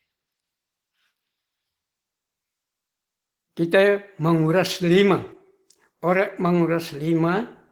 Kite manguras limah, ore manguras lima